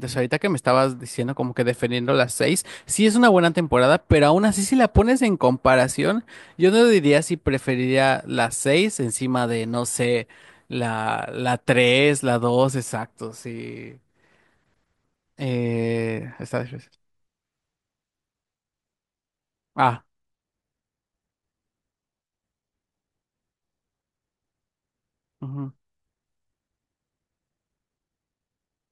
O sea, ahorita que me estabas diciendo como que defendiendo las seis, sí es una buena temporada, pero aún así si la pones en comparación, yo no diría si preferiría las seis encima de, no sé, la, la tres, la dos, exacto, sí. Eh, está difícil. Ah, ujú,